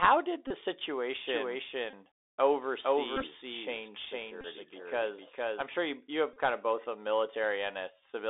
how did the situation overseas change security? Because I'm sure you, you have kind of both a military and a civilian